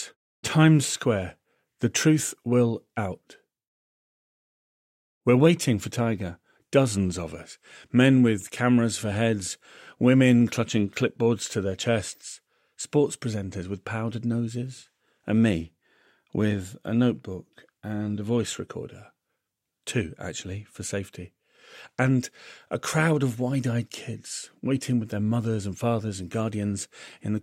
Times Square, the truth will out. We're waiting for Tiger, dozens of us, men with cameras for heads, women clutching clipboards to their chests, sports presenters with powdered noses, and me with a notebook and a voice recorder. Two, actually, for safety and a crowd of wide eyed kids waiting with their mothers and fathers and guardians in the